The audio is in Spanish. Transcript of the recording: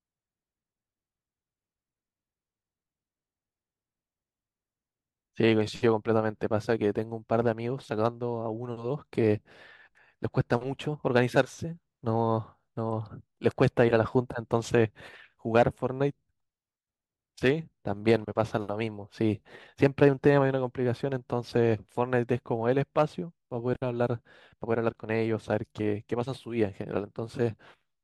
sí, coincido completamente. Pasa que tengo un par de amigos, sacando a uno o dos, que les cuesta mucho organizarse, no, no, les cuesta ir a la junta, entonces jugar Fortnite. Sí, también me pasa lo mismo, sí. Siempre hay un tema y una complicación, entonces Fortnite es como el espacio para poder hablar, para poder hablar con ellos, saber qué, qué pasa en su vida en general. Entonces,